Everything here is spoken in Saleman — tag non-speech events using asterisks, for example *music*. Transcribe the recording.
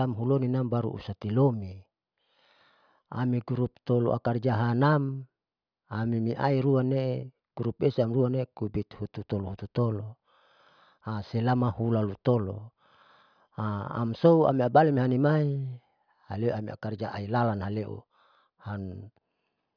huloninam baru usutilomi amigrup tolo akarjanam amiain ruamme kubikesa amruan mekubik hututolo hututolo *hesitation* selama hula lutolo, *hesitation* amso amiabali hanimai haleu akarja aminalan namlehu